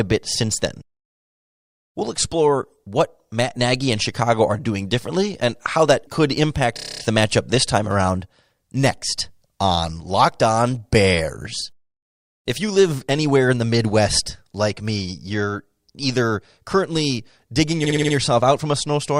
a bit since then. We'll explore what Matt Nagy and Chicago are doing differently and how that could impact the matchup this time around next on Locked On Bears. If you live anywhere in the Midwest like me, you're either currently digging yourself out from a snowstorm